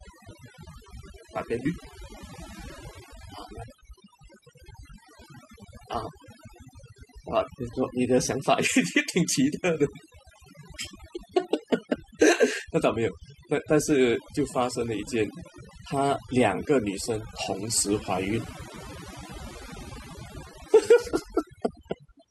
反被绿啊，那。啊，哇，你说你的想法也 也挺奇特的，那倒没有，但但是就发生了一件，她两个女生同时怀孕